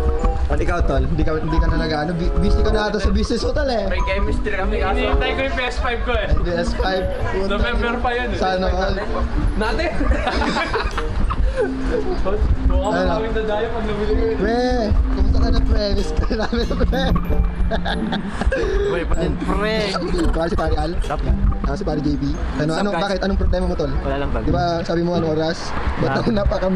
Pag ikaw, tol, hindi ka, hindi ka talaga, ano, busy ka na ata sa business mo, tol, eh. May chemistry kami kaso. Hinihintay ko yung PS5 ko eh. PS5. puta. November pa yun eh. Sana all. Natin! Buka pa Ayun na. kami na daya pag nabili ko yun. Pre, kumusta ka na, pre? Miss ka na namin, pre. Uy, pati pre! Kawari si Pari Al. Stop. Yan. Ah, si pare JP. Ano, ano, guys? bakit? Anong problema mo, tol? Wala lang tol. Di ba, sabi mo anong oras? Ba't ako ah. na pa kami?